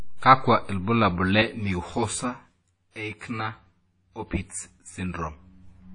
Kakwa ibulabul le Neuhauser Eichner Opitz syndrome?